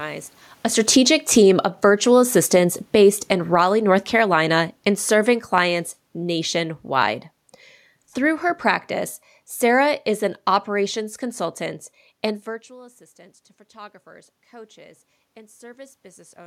Organized, a strategic team of virtual assistants based in Raleigh, North Carolina, and serving clients nationwide. Through her practice, Sarah is an operations consultant and virtual assistant to photographers, coaches, and service business